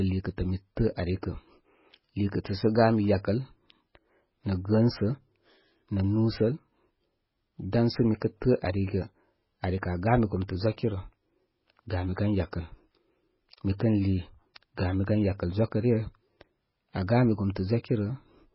lììkə̀ kə̀ mī tōó ari kə́ lììkə’ tə’ sə gami̍ yakəl nə̀ gəənsə nə̀ núsəl dansə mìkə’ təə ari kə ari̍ kə aa gamī gom tə ʒwa ki̍ və. Gami̍ gun yakəl. Mìkə lìì gami gar yakəl gwakə ryə. Aā gamî gomtə gwa ki rə’